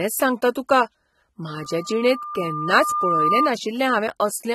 सांगता तुका, म्हाजे जिणेंत केन्नाच पळयलें नाशिल्लें हावें असलें